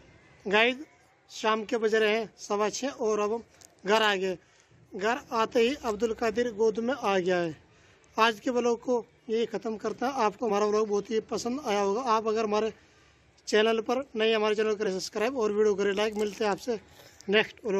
guide शाम के बज रहे हैं सवा छः और अब घर आ गए घर आते ही अब्दुल कादिर गोद में आ गया है आज के ब्लॉग को यही ख़त्म करता है आपको हमारा ब्लॉग बहुत ही पसंद आया होगा आप अगर हमारे चैनल पर नए हमारे चैनल करें सब्सक्राइब और वीडियो करें लाइक मिलते हैं आपसे नेक्स्ट ब्लॉग